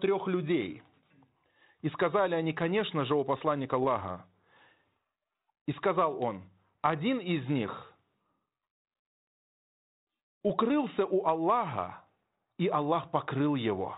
трех людей?» И сказали они, конечно же, о посланник Аллаха. И сказал он, один из них укрылся у Аллаха, и Аллах покрыл его.